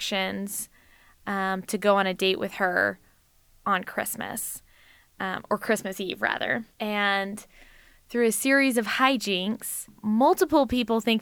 affections um, to go on a date with her on Christmas, um, or Christmas Eve, rather. And through a series of hijinks, multiple people think